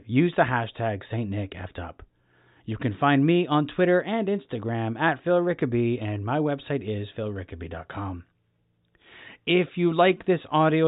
use the hashtag SaintNickFTup. You can find me on Twitter and Instagram at PhilRickaby, and my website is philrickaby.com. If you like this audio